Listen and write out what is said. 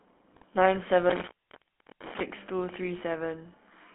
nine seven six two three seven